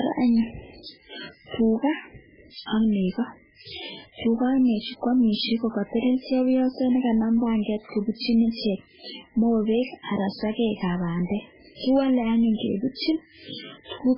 anyun tuga ak nego tuga ak nechu koamishe kokotelel chepyoset nekanam panget kobutyin ichek mobek anan sokek kab bandek kiwole anyun kebutyin